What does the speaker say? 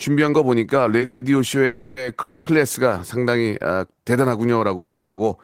준비한 거 보니까 라디오 쇼의 클래스가 상당히 아, 대단하군요라고